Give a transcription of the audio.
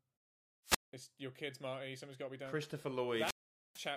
It's your kids, Marty. Something's got to be done. Christopher Lloyd. chap